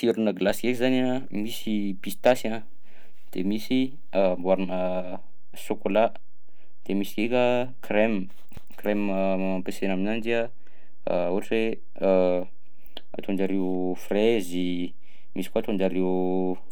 sirona gilasy ndraika zany a, misy pistasy a de misy amboarina sôkôla, de misy ndraika crème, crème ampiasaina aminanjy ohatra hoe ataon-jareo fraizy, misy koa ataon-jareo